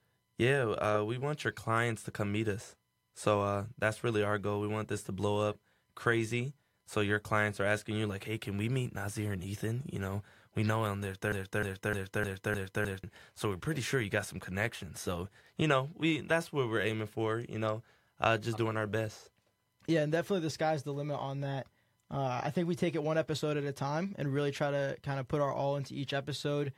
Yeah, uh, we want your clients to come meet us. So uh, that's really our goal. We want this to blow up crazy. So your clients are asking you like, "Hey, can we meet Nazir and Ethan?" You know, we know on their third and so we're pretty sure you got some connections. So you know, we that's what we're aiming for. You know, uh, just doing our best. Yeah, and definitely the sky's the limit on that. Uh, I think we take it one episode at a time and really try to kind of put our all into each episode.